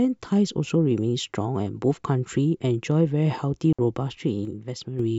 ties also remain strong and both country enjoy very healthy robust trade and investment